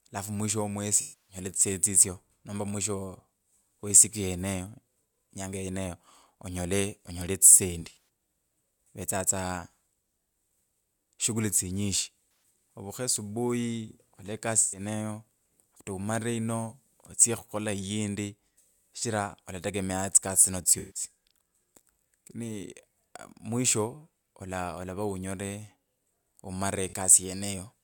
Alafu mwisho so mwesi onyole tsisendi tsitsyo. Nomba mwisho wo weisiku yeneyo inyanha yeneyo onyole onyole tsisendi ivetsa tsa shughuli tsinyishi ovukhe subui okhole ekasi yeneyo after amalire yino oysya khukhola yindi shichira olategemeanga tsikasi tsino tsyosi ni a mwisho aa olava unyolive umalire ekasi yeneyo